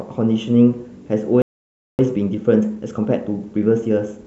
conditioning has always been different as compared to previous years